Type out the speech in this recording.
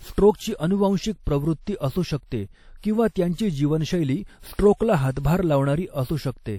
स्ट्रोकची अनुवांशिक प्रवृत्ती असू शकते किंवा त्यांची जीवनशैली स्ट्रोकला हातभार लावणारी असू शकते.